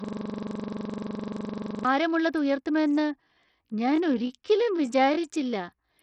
സഹോദരാ! ഭാരമുള്ളത് ഉയർത്തുമെന്ന് ഞാൻ ഒരിക്കലും വിചാരിച്ചില്ല